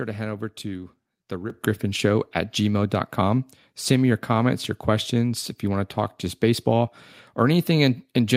to head over to the Rip Griffin Show at gmail.com. Send me your comments, your questions. If you want to talk just baseball or anything in, in